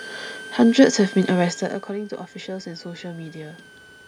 hundreds have been arrested according to officials and social media